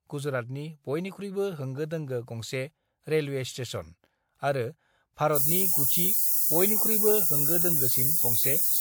गुजरातनि बयनिख्रुइबो होंगो-दोंगो गंसे रेलवे स्टेशन आरो भारतनि गुथि बयनिख्रुइबो होंगो-दोंगोसिन गंसे